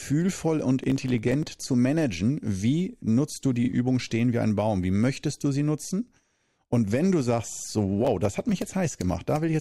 gefühlvoll und intelligent zu managen. Wie nutzt du die Übung Stehen wie ein Baum? Wie möchtest du sie nutzen? Und wenn du sagst, so, wow, das hat mich jetzt heiß gemacht, da will ich